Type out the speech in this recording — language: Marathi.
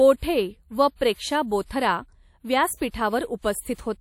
बोठे व प्रेक्षा बोथरा व्यासपीठावर उपस्थित